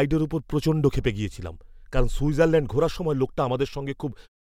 গাইডের ওপর প্রচণ্ড ক্ষেপে গেছিলাম কারণ সুইজারল্যাণ্ড ঘোরার সময় লোকটা আমাদের সঙ্গে খুব